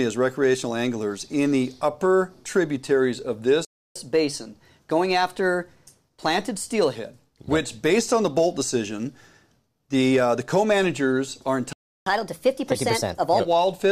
as recreational anglers in the upper tributaries of this basin, going after planted steelhead, mm-hmm. which, based on the Boldt decision, the uh, the co-managers are entitled to 50%, 50%. of all yep. wild